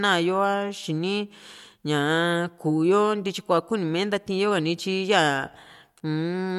ná´ayo a xini ñaa ku´u yo ntyikua kuni´mee ntaii´nyo´a nityi yaa uu-m